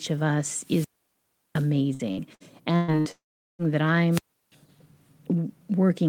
of us, amazing. And that I'm working